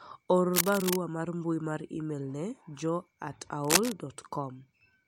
or barua mar mbui mar email ne joe at aol dot kom